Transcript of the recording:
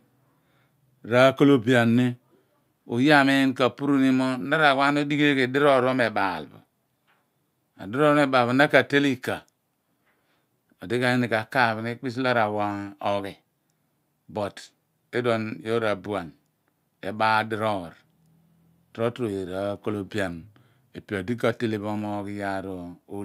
raakolobian ni oye amiin wa pum ni mo na ra wa ghan odighi eeghe diroor pho me baal bo adiroor pho ebaal bo na ka fele ika odi eem ka kaaph eem ekpisi dira wa ghan oghi bul lewon awe obuan, ebaal diroor torotoro oye r` aakolobian ipe odi ke atele bo owa iyaar ohle